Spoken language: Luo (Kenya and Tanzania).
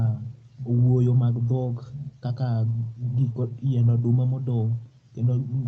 owuoyo mag dhok kaka yien oduma ma odong